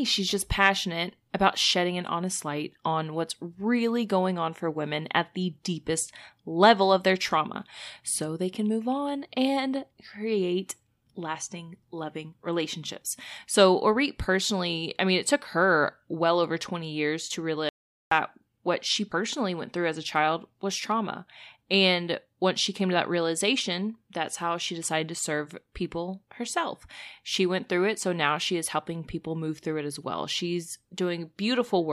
she's just passionate about shedding an honest light on what's really going on for women at the deepest level of their trauma so they can move on and create lasting, loving relationships. So, Orit personally, I mean, it took her well over 20 years to realize that what she personally went through as a child was trauma. And once she came to that realization, that's how she decided to serve people herself. She went through it, so now she is helping people move through it as well. She's doing beautiful